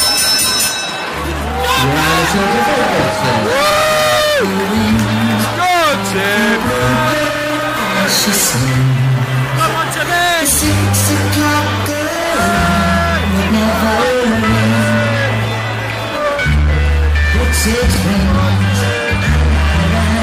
夜色。